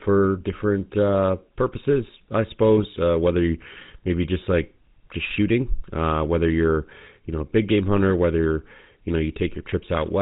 for different uh, purposes, I suppose. Uh, whether you maybe just like just shooting, uh, whether you're you know a big game hunter, whether you know you take your trips out